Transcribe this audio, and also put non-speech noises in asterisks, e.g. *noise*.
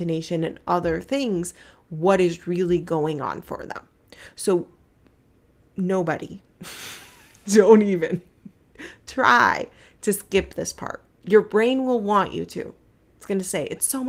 intonation and other things what is really going on for them. So, nobody, *laughs* don't even try to skip this part. Your brain will want you to. It's going to say, it's so